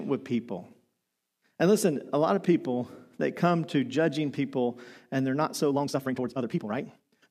with people. And listen, a lot of people, they come to judging people and they're not so long suffering towards other people, right?